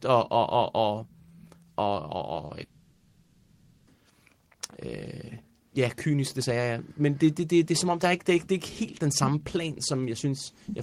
og, og, og, og og, og, og Øh, ja, kynisk, det sagde jeg. Men det, det, det, det, det er som om, der er ikke, det, er ikke, det er ikke helt den samme plan, som jeg synes, jeg